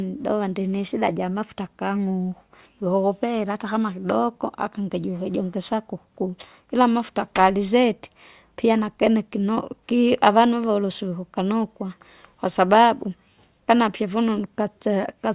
dowa ndinisida jamafuta akang'uku, jokukupela atakama kidoko afungejuhe jungisakuku, ila amafuta karizeti, pia nakene kino- ki avanu volusu vikukanukwa. Kwasababu, kama pivununu katse